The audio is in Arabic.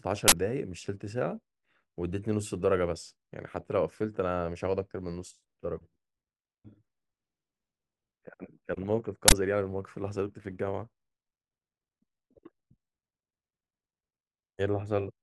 10 دقائق مش تلت ساعه وادتني نص الدرجه بس يعني حتى لو قفلت انا مش هاخد اكتر من نص الدرجه كان موقف قذر يعني الموقف اللي حصلت في الجامعه ايه اللي حصل؟